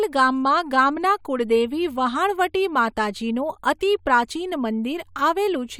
ગામમા ગામના કુળદેવી વહાણવટી માતાજીનું અતીપ્રાચીન મંદિર આવેલું